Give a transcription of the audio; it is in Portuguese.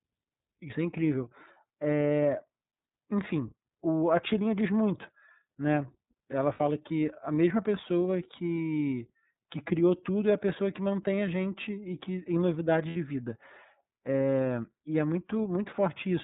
Isso é incrível. É... Enfim, o... a tirinha diz muito, né? Ela fala que a mesma pessoa que que criou tudo é a pessoa que mantém a gente e que em novidade de vida. É, e é muito muito forte isso,